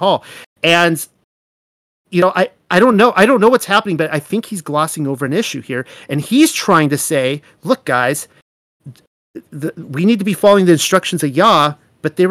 Paul. And, you know, I, I don't know. I don't know what's happening, but I think he's glossing over an issue here. And he's trying to say, look, guys, we need to be following the instructions of Yah, but they